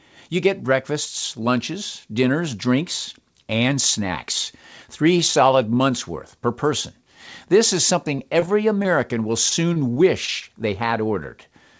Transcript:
You get breakfasts, lunches, dinners, drinks, and snacks. Three solid months worth per person. This is something every American will soon wish they had ordered.